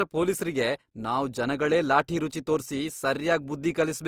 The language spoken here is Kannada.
ಪೊಲೀಸ್ರಿಗೆ ನಾವ್ ಜನಗಳೇ ಲಾಠಿ ರುಚಿ ತೋರ್ಸಿ ಸರ್ಯಾಗ್ ಬುದ್ಧಿ ಕಲಿಸ್ಬೇಕು.